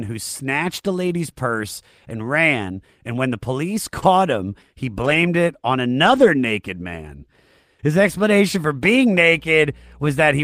who snatched a lady's purse and ran, and when the police caught him, he blamed it on another naked man. His explanation for being naked was that he was